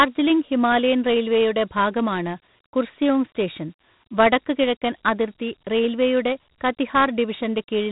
Darjeeling Himalayan റെയിൽവേയുടെ ഭാഗമാണ് Kurseong station, വടക്കുകിഴക്കൻ അതിർത്തി റെയിൽവേയുടെ കതിഹാർ ഡിവിഷന്റെ